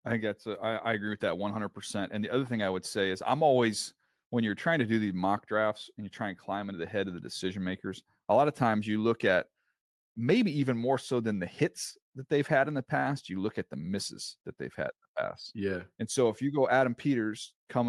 I think that's, a, I, I agree with that 100%. And the other thing I would say is I'm always, when you're trying to do the mock drafts and you try and climb into the head of the decision makers, a lot of times you look at maybe even more so than the hits that they've had in the past, you look at the misses that they've had in the past. Yeah. And so if you go Adam Peters coming